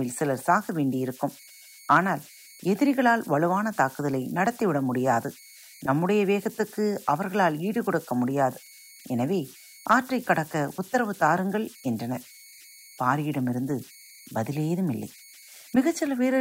சிலர் சாக வேண்டியிருக்கும் ஆனால் எதிரிகளால் வலுவான தாக்குதலை நடத்திவிட முடியாது நம்முடைய வேகத்துக்கு அவர்களால் ஈடு கொடுக்க முடியாது எனவே ஆற்றை கடக்க உத்தரவு தாருங்கள் என்றனர் பாரியிடமிருந்து பதிலேதும் இல்லை மிகச்சில